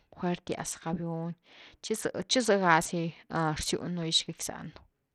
fuertias rgabiuni chi zëh chi zega si rziuñ un gich geckizá nú.